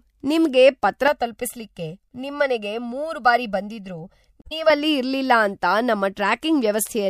ನಿಮ್ಗೆ ಪತ್ರ ತಲುಪಿಸ್ಲಿಕ್ಕೆ ನಿಮ್ಮನೆಗೆ ಮೂರು ಬಾರಿ ಬಂದಿದ್ರೂ ನೀವಲ್ಲಿ ಇರ್ಲಿಲ್ಲ ಅಂತ ನಮ್ಮ ಟ್ರ್ಯಾಕಿಂಗ್ ವ್ಯವಸ್ಥೆಯಲ್ಲಿ